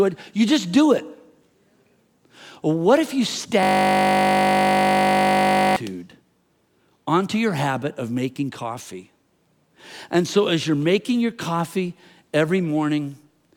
it, you just do it what if you stacked gratitude onto your habit of making coffee? And so, as you're making your coffee every morning,